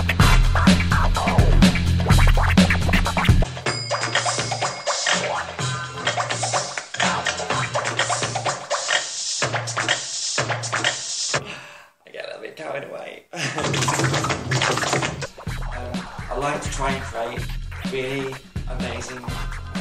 like to try and create really amazing um,